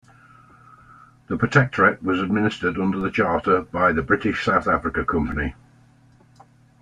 The protectorate was administered under charter by the British South Africa Company.